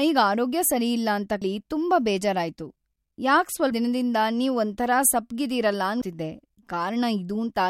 ತಾಯಿಗ್ ಆರೋಗ್ಯ ಸರಿಯಿಲ್ಲ ಅಂತ ಕೇಳಿ ತುಂಬಾ ಬೇಜಾರಾಯ್ತು. ಯಾಕ್‌ ಸ್ವಲ್ಪ ದಿನದಿಂದ ನೀವ್ ಒಂಥರ ಸಪ್ಪಗಿದೀರಲ ಅನ್ಕೋತಿದ್ದೆ, ಕಾರಣ ಇದೂಂತ